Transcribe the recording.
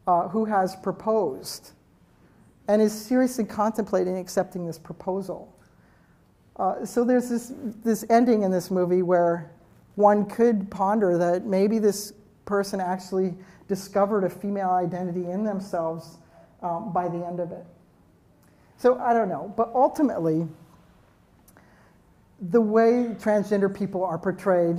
uh, who has proposed and is seriously contemplating accepting this proposal. Uh, so there's this, this ending in this movie where one could ponder that maybe this person actually discovered a female identity in themselves um, by the end of it. So I don't know, but ultimately, the way transgender people are portrayed